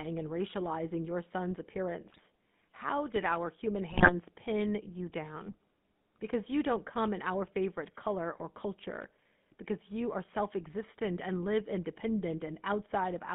and racializing your son's appearance. How did our human hands pin you down? Because you don't come in our favorite color or culture because you are self existent and live independent and outside of